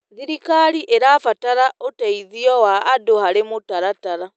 Thirikari ĩrabatara ũteithio wa andũ harĩ mũtaratara.